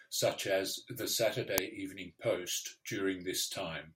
such as "The Saturday Evening Post", during this time.